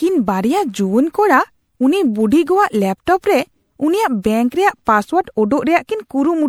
ᱵᱟᱨᱮᱭᱟ ᱡᱩᱣᱟᱹᱱ ᱠᱚᱲᱟ ᱩᱱᱤ ᱵᱩᱰᱤᱜᱚᱣᱟᱜ ᱞᱮᱯᱴᱚᱯ ᱨᱮ ᱩᱱᱤᱭᱟᱜ ᱵᱮᱝᱠ ᱨᱮᱭᱟᱜ ᱯᱟᱥᱳᱣᱟᱨᱰ ᱚᱰᱚᱠ ᱨᱮᱭᱟᱜ ᱠᱤᱱ ᱠᱩᱨᱩᱢᱩᱴᱩᱭᱮᱫᱟ